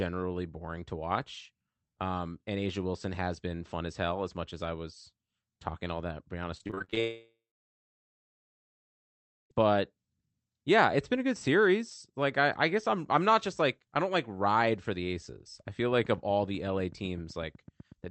generally boring to watch. Um, and A'ja Wilson has been fun as hell, as much as I was talking all that Breanna Stewart game. but yeah, it's been a good series. Like I, I guess I'm I'm not just like I don't like ride for the Aces. I feel like of all the LA teams, like the